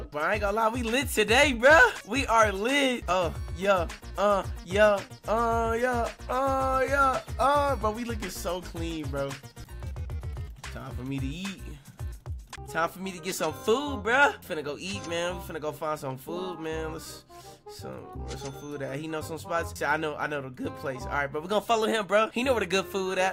But I ain't gonna lie, we lit today, bruh. We are lit. Oh, uh, yeah, uh, yeah, uh, yeah, uh, yeah, uh. Bro, we looking so clean, bro. Time for me to eat. Time for me to get some food, bruh. Finna go eat, man. We finna go find some food, man. Let's some some food at. He know some spots. See, I know I know the good place. All right, but we're gonna follow him, bro. He know where the good food at,